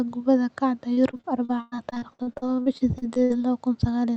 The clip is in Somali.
Kubadda Cagta Yurub Arbacada 07.08.2019: Dybala, Coutinho, Ozil, Eriksen, Llorente, Cancelo,